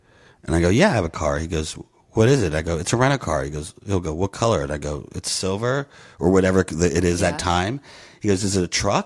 And I go, Yeah, I have a car. He goes, what is it? I go, it's a rental car. He goes, he'll go, what color? And I go, it's silver or whatever it is yeah. that time. He goes, Is it a truck?